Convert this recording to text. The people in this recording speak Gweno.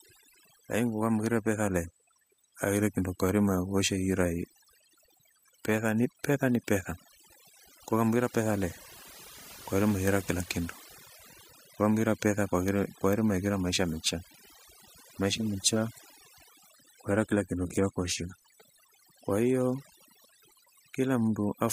naingua waghire petha lee. Haghire kindu kwairima yavosheghira hii. Petha ni petha ni petha koghamghire petha lee kwahirima hira kila kindu. Kwaghira petha kwaghire kwairima ighira maisha mecha. Maisha mechaa kwahira kila kindu mkeo hakoshigha. Kwahiyo kila mndu